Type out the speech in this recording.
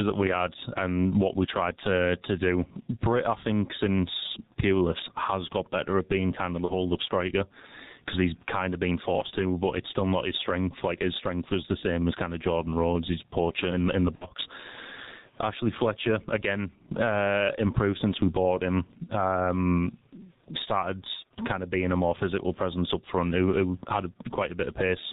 that we had and what we tried to to do. Britt, I think, since Pulis has got better at being kind of the hold up striker because he's kind of been forced to, but it's still not his strength. Like his strength was the same as kind of Jordan Rhodes, his poacher in in the box. Ashley Fletcher again uh, improved since we bought him. Um, started kind of being a more physical presence up front, who, who had a, quite a bit of pace